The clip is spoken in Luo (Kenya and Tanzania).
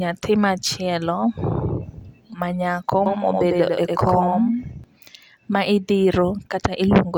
nyathi machielo manyako mobedo e kom ma idhiro kata iluongo